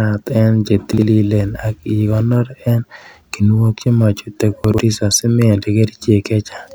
en chetililen ak ikonor en kinuok chemochute koristo simende kerichek chechang'.